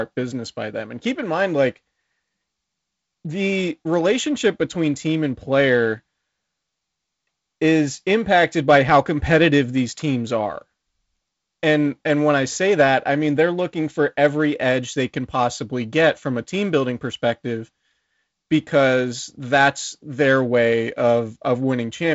business by them. And keep in mind like the relationship between team and player is impacted by how competitive these teams are. And and when I say that, I mean they're looking for every edge they can possibly get from a team building perspective because that's their way of of winning